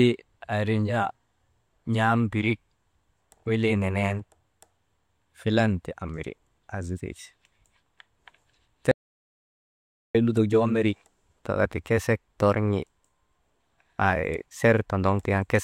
aa irin jaa n̰am mbiri, milii nenen filan ti ambiri, aazitee ti, iri lutok joko meriŋ ti ta ka tikesek torŋi aa ir ser tondoŋ tiŋ an